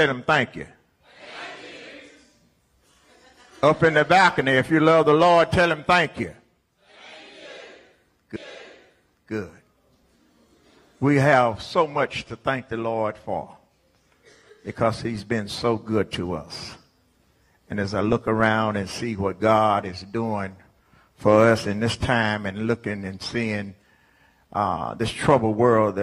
tell him thank you up in the balcony. If you love the Lord, tell him thank you. Thank you. Good. We have so much to thank the Lord for because he's been so good to us. And as I look around and see what God is doing for us in this time and looking and seeing uh, this troubled world